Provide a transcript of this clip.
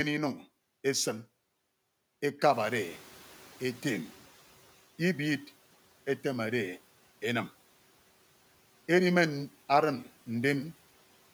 ibid ekemede erim